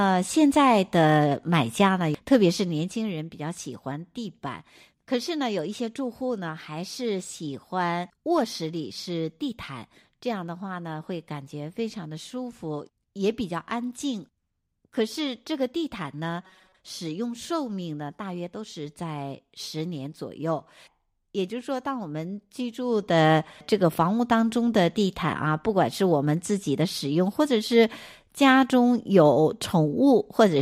现在的买家呢，特别是年轻人比较喜欢地板，可是呢，有一些住户呢还是喜欢卧室里是地毯。这样的话呢，会感觉非常的舒服，也比较安静。可是这个地毯呢，使用寿命呢大约都是在十年左右。也就是说，当我们居住的这个房屋当中的地毯啊，不管是我们自己的使用，或者是家中有宠物或者